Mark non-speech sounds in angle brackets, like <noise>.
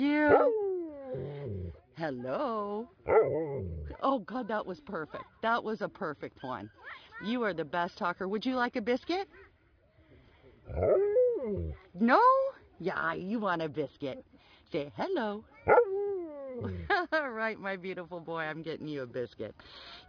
you. Hello. Oh, God, that was perfect. That was a perfect one. You are the best talker. Would you like a biscuit? No? Yeah, you want a biscuit. Say hello. <laughs> All right, my beautiful boy, I'm getting you a biscuit.